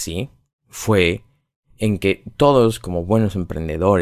crecí fue en que todos como buenos emprendedores,